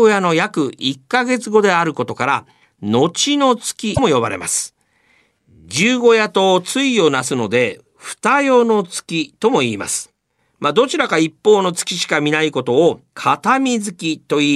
夜の約1ヶ月後であることから、後の月も呼ばれます。15夜と対をなすので、二夜の月とも言います。まあ、どちらか一方の月しか見ないことを片見月と言